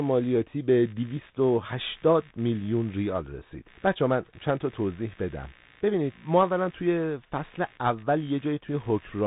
مالیاتی به 280 میلیون ریال رسید بچه من چند تا توضیح بدم ببینید ما اولا توی فصل اول یه جایی توی حکمرانی